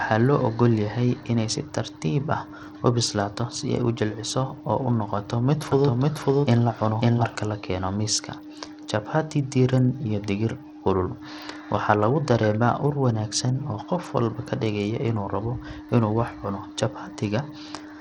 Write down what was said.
waxaa loo oggol yahay inay si tartiib ah u bislaato si ay u jilciso oo u noqoto mid fudud in la cuno marka la keeno miiska chapati diiran iyo digir kulul waxaa laga dareemaa ur wanaagsan oo qof walba ka dhigaya inuu rabbo inuu wax cuno chapati-ga